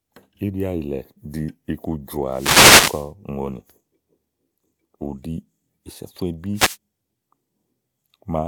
íɖìàyìlɛ ɖiì ikujɔ̀à le kɔ ùŋonì. ù ɖi ìsáfuebí màa